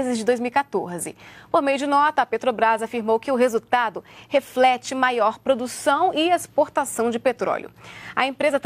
de 2014. Por meio de nota, a Petrobras afirmou que o resultado reflete maior produção e exportação de petróleo. A empresa